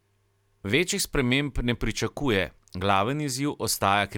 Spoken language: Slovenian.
Večjih sprememb ne pričakuje, glaven izziv ostaja